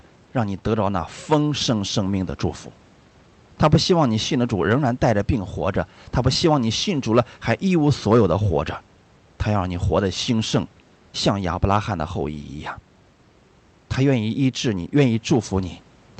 让你得着那丰盛生命的祝福。他不希望你信了主仍然带着病活着，他不希望你信主了还一无所有的活着，他要让你活得兴盛，像亚伯拉罕的后裔一样。他愿意医治你，愿意祝福你。